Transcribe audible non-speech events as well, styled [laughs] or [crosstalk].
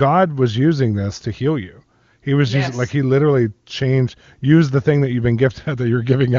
God was using this to heal you. He was yes. using like he literally changed used the thing that you've been gifted [laughs] that you're giving